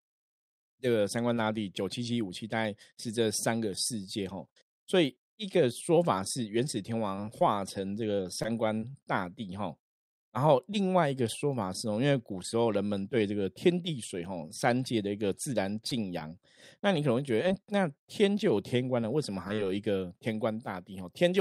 这个三观大帝九七七五七，大概是这三个世界吼。所以一个说法是元始天王化成这个三观大帝哈。然后另外一个说法是哦，因为古时候人们对这个天地水吼三界的一个自然敬仰，那你可能会觉得，哎，那天就有天官了，为什么还有一个天官大帝哦？天就